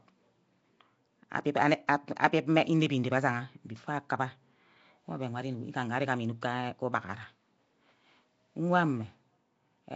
abib mme isangha-isangha ashiha before akiba, wor oven wor ari gam inuck ke ubaghara, nwame